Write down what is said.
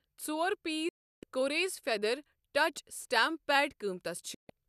ژور پیٖس کوریز feather touch stamp pad قۭتِس چھ